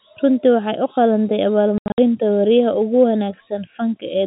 Runtii waxay u qalantay abaal-marinta wariyaha ugu wanaagsan fanka ee